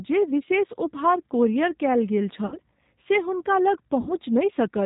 जे विशेष उपहार कोरियर कयल गेल छल से हुनका लग पहुँचि नहि सकल।